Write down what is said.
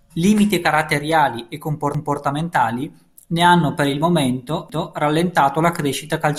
Limiti caratteriali e comportamentali ne hanno per il momento rallentato la crescita